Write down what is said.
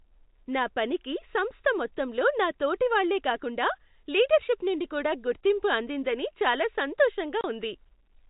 నా పనికి సంస్థ మొత్తంలో నా తోటివాళ్లే కాకుండా లీడర్షిప్ నుండి కూడా గుర్తింపు అందిందని చాలా సంతోషంగా ఉంది.